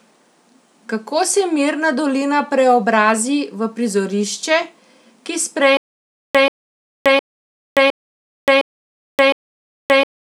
Kako se mirna dolina preobrazi v prizorišče, ki sprejme